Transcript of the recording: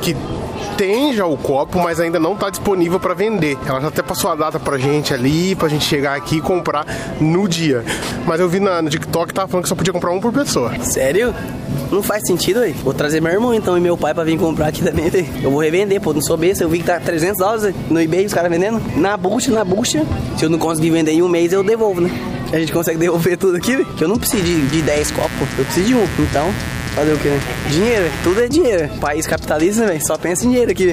que tem já o copo, mas ainda não está disponível para vender. Ela já até passou a data pra gente ali, pra gente chegar aqui e comprar no dia. Mas eu vi na, no TikTok tava falando que só podia comprar um por pessoa. Sério? Não faz sentido, aí. Vou trazer meu irmão então e meu pai pra vir comprar aqui também, Eu vou revender, pô. Não sou besta. Eu vi que tá 300 dólares no eBay, os caras vendendo. Na bucha, na bucha. Se eu não conseguir vender em um mês, eu devolvo, né? A gente consegue devolver tudo aqui, Que eu não preciso de, de 10 copos. Eu preciso de um. Então, Fazer o que, né? Dinheiro, véio. tudo é dinheiro. País capitalista, velho, só pensa em dinheiro aqui.